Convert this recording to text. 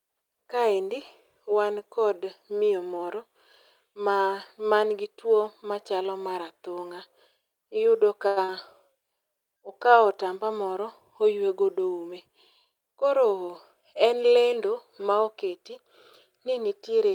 Kaendi, wan kod miyo moro, ma man gi two machalo mar athung'a. Iyudo ka okao otamba moro oywe godo ume. Koro en lendo ma oketi ni nitire